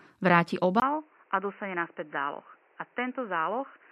vráti obal a dostane naspäť záloh. A tento záloh